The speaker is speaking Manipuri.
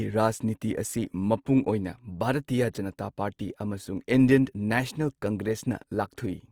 ꯔꯥꯖꯅꯤꯇꯤ ꯑꯁꯤ ꯃꯄꯨꯡ ꯑꯣꯏꯅ ꯚꯥꯔꯇꯤꯌꯥ ꯖꯅꯇꯥ ꯄꯥꯔꯇꯤ ꯑꯃꯁꯨꯡ ꯏꯟꯗꯤꯌꯟ ꯅꯦꯁꯅꯦꯜ ꯀꯪꯒ꯭ꯔꯦꯁꯅ ꯂꯥꯛꯊꯨꯏ꯫